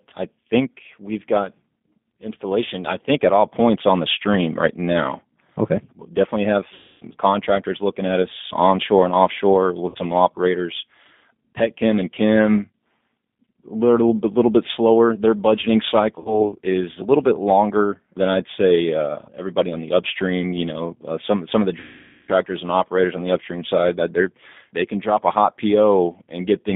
I think we've got installation, I think, at all points on the stream right now. Okay. We'll definitely have contractors looking at us onshore and offshore with some operators. Petchem and chem a little, a little bit slower. Their budgeting cycle is a little bit longer than I'd say uh, everybody on the upstream. You know, uh, some some of the drilling contractors and operators on the upstream side that they're they can drop a hot PO and get things